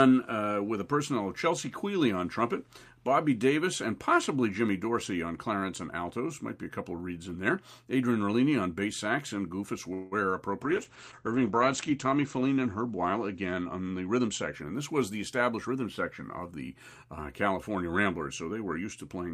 done uh, with a personnel of Chelsea Quealy on trumpet, Bobby Davis, and possibly Jimmy Dorsey on clarinets and altos. Might be a couple of reeds in there. Adrian Rollini on bass sax and goofus where appropriate. Irving Brodsky, Tommy Felline, and Herb Weil again on the rhythm section. And this was the established rhythm section of the uh, California Ramblers, so they were used to playing